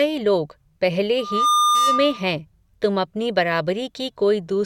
कई लोग, पहले ही क्यू में हैं, तुम अपनी बराबरी की कोई